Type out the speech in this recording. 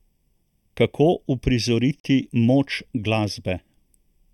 Kako uprizoriti moč glasbe?